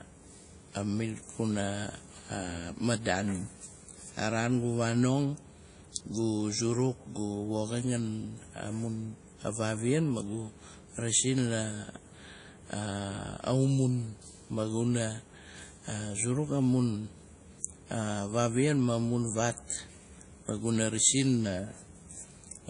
a milk kuna ma daanim. A raan gu vanong, gu zuruk woxinan amun vaavian. magu rasin la- a- agu umun. Maguna zuruk amun a vaavian ma mun vat, maguna rasin la